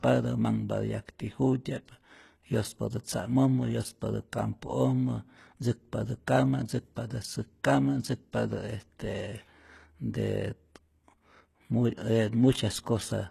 manhpatä yakti jut'tya'p, yospatä tza'mojmä, yospatä campo'ojmä, ntzäkpatä kama', ntzäkpatä säk kama', ntzäkpatä este de mu de muchas cosas